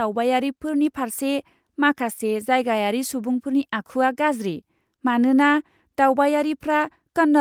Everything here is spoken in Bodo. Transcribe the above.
दावबायारिफोरनि फारसे माखासे जायगायारि सुबुंफोरनि आखुआ गाज्रि, मानोना दावबायारिफ्रा कन्नड़